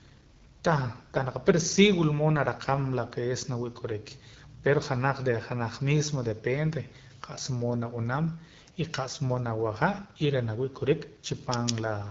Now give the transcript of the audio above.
Tah tanaqa pero si wila mood naraqam lo ke es mawii' kurik pero reh reh janaj mismo depende qa'sa mood nab'anam y qa'sa mood nawaja y reh nawii' kurik chipaam la